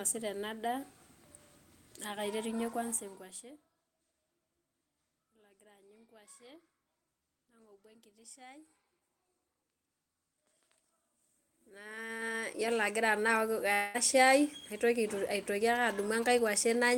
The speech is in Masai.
ainosita ena daa naa maiterunye kuansa enkwashe, iyiolo agira aanyu enkwashe nagobu enkiti shai, na iyiolo naa agira aok shai, naitoki ake adumu enkae kwashe nanya,